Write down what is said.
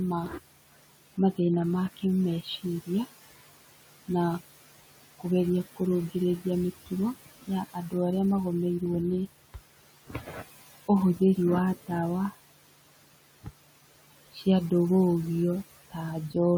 ma mathĩna ma kĩmeciria na, kũgeria kũrũngĩrĩrĩa mĩtugo ya andũ arĩa magomeirwe nĩ ũhũthĩriwa ndawa cia ndũgũgio ta njohi,